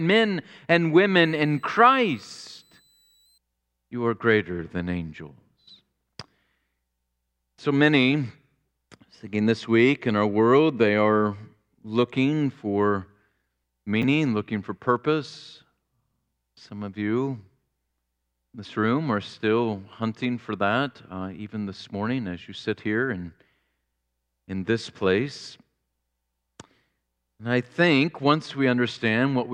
men and women in Christ, you are greater than angels. So many, again, this week in our world, they are looking for meaning, looking for purpose. Some of you in this room are still hunting for that, uh, even this morning as you sit here and in this place. And I think once we understand what